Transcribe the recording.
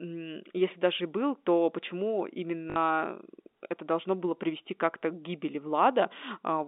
если даже был, то почему именно это должно было привести как-то к гибели Влада, а,